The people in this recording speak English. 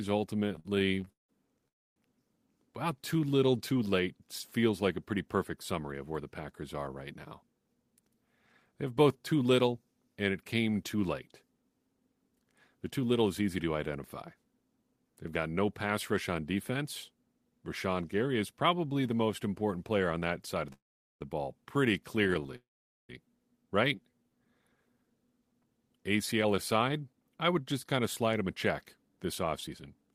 ultimately, well, too little, too late feels like a pretty perfect summary of where the Packers are right now. They have both too little and it came too late. The too little is easy to identify. They've got no pass rush on defense. Rashan Gary is probably the most important player on that side of the ball, pretty clearly, right? ACL aside, I would just kind of slide him a check this offseason.